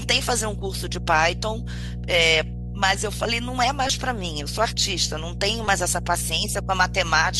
fazer um curso de Python, eh, mas eu falei, não é mais para mim, eu sou artista, não tenho mais essa paciência com a matemática